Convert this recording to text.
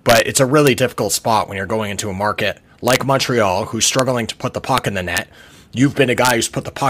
but it's a really difficult spot when you're going into a market like Montreal, who's struggling to put the puck in the net. You've been a guy who's put the puck